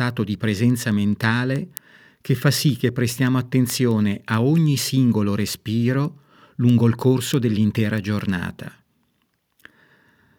stato di presenza mentale che fa sì che prestiamo attenzione a ogni singolo respiro lungo il corso dell'intera giornata.